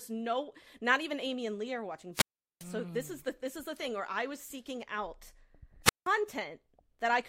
no, not even Amy and Lee are watching Mm. So this is the this is the thing where I was seeking out content that I